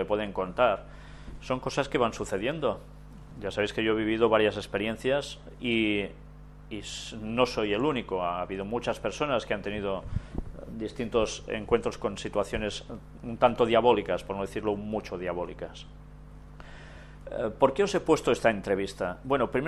pueden contar, son cosas que van sucediendo. Ya sabéis que yo he vivido varias experiencias y no soy el único. Ha habido muchas personas que han tenido eh, distintos encuentros con situaciones un tanto diabólicas, por no decirlo mucho diabólicas. Eh, ¿Por qué os he puesto esta entrevista? Bueno, primero